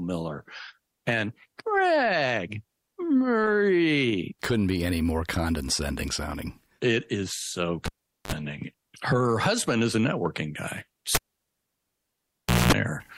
Miller. And Greg Murray. Couldn't be any more condescending sounding. It is so condescending. Her husband is a networking guy. So there.